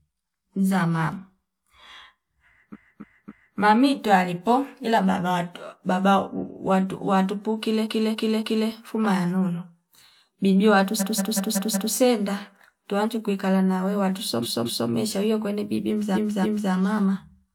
uza mama mamito alipo ila baba twa baba uu- watu- watu- watupukile fuma anyunyu bidi watusenda tuwanju kwikala nawe wanju somesha iyo kwene bibi mzaa mama